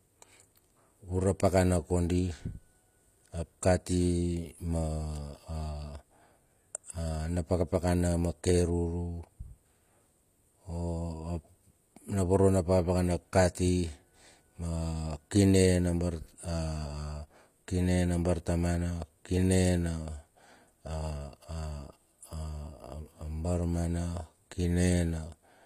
ura pakana kondi, ap kati ma na paka pakana ma ke ruru, ap na voro na paka pakana kati a a kine na bar a a kine na bartamana, a kine na barmana, kine na.